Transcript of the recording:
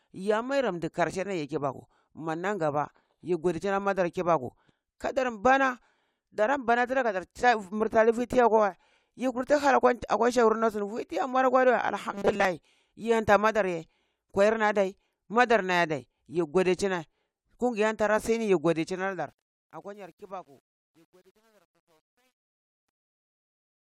ya meram di karshe yi kibaku ma nangaba yi godicini la madar kibaku dadar bara tra kadar murtali vi tiya kwa wei, yi kurta hal akwa shehuri north ni vi tiya mor kwa diwa, alhamdulillahi yi yanta madarye kwayarna adai madar na aɗai yi gode cine kungiyani tara si ni, yi godicine aladar akwa nyar kibaku yi godicina ladar sosai tinda tini hapur kandi